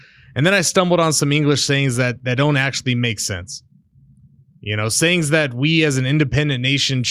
and then I stumbled on some English sayings that that don't actually make sense. You know, sayings that we as an independent nation